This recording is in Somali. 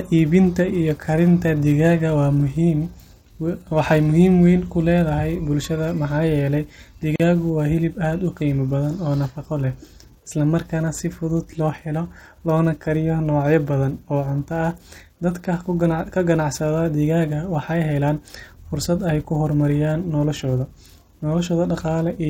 iibinta iyo karinta digaaga waxay muhiim weyn ku leedahay bulshada maxaa yeelay digaagu waa hilib aad u qiimo badan oo nafaqo leh islamarkaana si fudud loo helo loona kariyo noocyo badan oo cunto ah dadka ku ganacsada digaaga waxay helaan fursad ay ku horumariyaan noloshooda dhaqaale